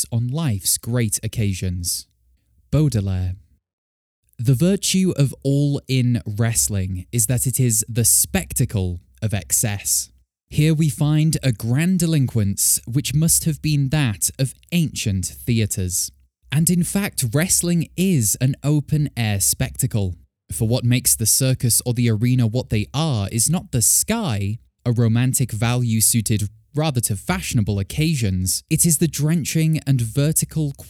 on life's great occasions. Baudelaire. The virtue of all in wrestling is that it is the spectacle of excess. Here we find a grandiloquence which must have been that of ancient theatres. And in fact, wrestling is an open air spectacle. For what makes the circus or the arena what they are is not the sky, a romantic value suited rather to fashionable occasions, it is the drenching and vertical